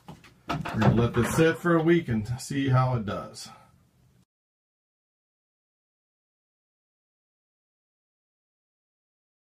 we're going to let this sit for a week and see how it does.